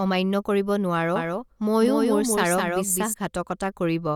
অমান্য কৰিব নোৱাৰ মইও মোৰ ছাৰক বিশ্বাসঘাতকতা কৰিব